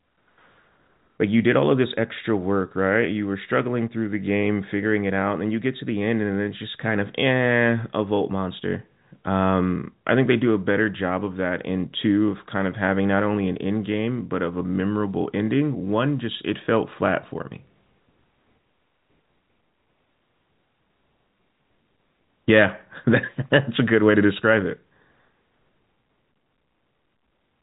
Like you did all of this extra work, right? You were struggling through the game, figuring it out, and then you get to the end, and then it's just kind of eh, a Volt monster. Um, I think they do a better job of that in two of kind of having not only an end game, but of a memorable ending. One just it felt flat for me. Yeah, that's a good way to describe it.